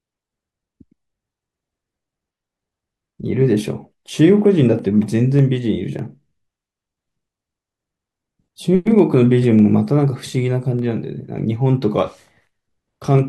いるでしょ。中国人だって全然美人いるじゃん。中国の美人もまたなんか不思議な感じなんだよね。なんか日本とか韓